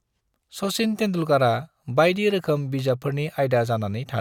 सचिन तेन्दुलकरआ बायदि रोखोम बिजाबफोरनि आयदा जानानै